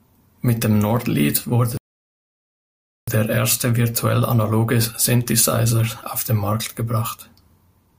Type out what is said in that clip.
Mit dem Nord Lead wurde der erste virtuell analoge Synthesizer auf den Markt gebracht.